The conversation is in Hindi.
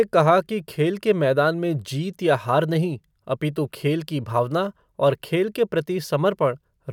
कहा कि खेल के मैदान में जीत या हार नहीं, अपितु खेल की भावना और खेल के प्रति समर्पण